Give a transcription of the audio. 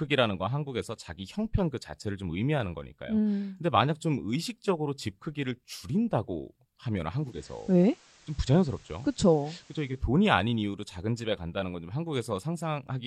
크기라는 건 한국에서 자기 형 형편 그 자체를 좀 의미하는 거니까요. 음. 근데 만약 좀 의식적으로 집 크기를 줄인다고 하면 한국에서 왜? 좀 부자연스럽죠. 그렇죠. 그렇죠. 이게 돈이 아닌 이유로 작은 집에 간다는 건 좀 한국에서 상상하기가